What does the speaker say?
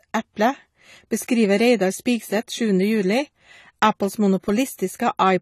eple» beskriver Reidar Spigseth 7. juli Apples monopolistiske